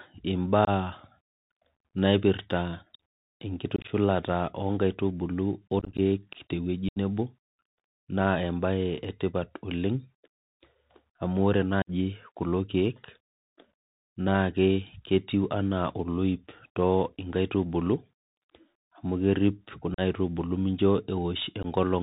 imbaa naipirta enkitushulata oo nkaitubulu o ilkeek te ewueji nabo, naa embaye etipat oleng' amu ore naaji kulo keek, naake ketiu anaa oloip too inkaitubulu, amu kerip kuna kaitubulu mincho eosh enkolong'